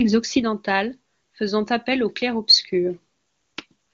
occidentales, faisant appel au clair-obscur.